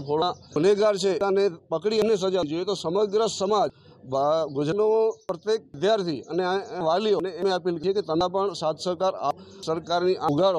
થોડા ગુનેગાર છે અને પકડી એને સજા જોઈએ તો સમગ્ર સમાજ ગુજરાતનો પ્રત્યેક વિદ્યાર્થી અને વાલીઓને એમ અપીલ છે કે તમે પણ સાથ સહકાર સરકારની ઉગાડો